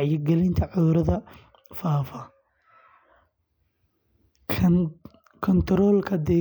wacyigelinta cudurrada faafa, kantaroolka